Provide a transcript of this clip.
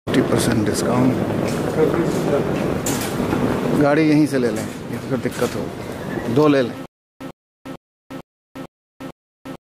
fifty percent discount गाड़ी यहीं से ले लें फिर दिक्कत हो दो ले लें लें